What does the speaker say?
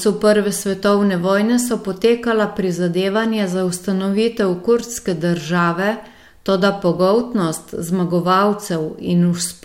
prve svetovne vojne so potekala prizadevanja za ustanovitev kurdske države, toda pogoltnost zmagovalcev in